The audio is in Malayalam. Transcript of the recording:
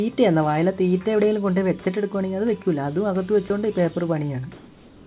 തീറ്റ എന്നാൽ വായല തീറ്റ എവിടെയെങ്കിലും കൊണ്ട് വെച്ചിട്ട് എടുക്കുവാണെങ്കിൽ അത് വെക്കൂല അതും അകത്ത് വെച്ചുകൊണ്ട് ഈ പേപ്പർ പണിയാണ്